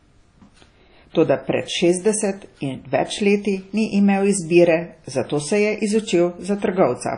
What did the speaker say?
Toda pred šestdeset in več leti ni imel izbire, zato se je izučil za trgovca.